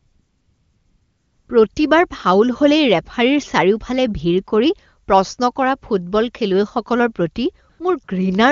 প্ৰতিবাৰ foul হ'লেই ৰেফাৰীৰ চাৰিওফালে ভিৰ কৰি প্ৰশ্ন কৰা ফুটবল খেলুৱৈসকলৰ প্ৰতি মোৰ ঘৃণাৰ